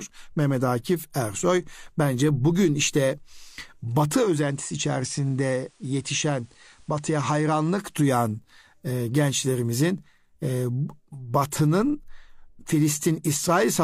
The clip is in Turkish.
Mehmet Akif Ersoy. Bence bugün işte batı özentisi içerisinde yetişen, batıya hayranlık duyan, e, gençlerimizin e, Batı'nın Filistin-İsrail